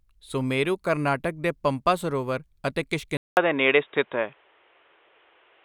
ਸੁਮੇਰੂ ਕਰਨਾਟਕ ਦੇ ਪੰਪਾ ਸਰੋਵਰ ਅਤੇ ਕਿਸ਼ਕਿੰਧਾ ਦੇ ਨੇੜੇ ਸਥਿਤ ਹੈ।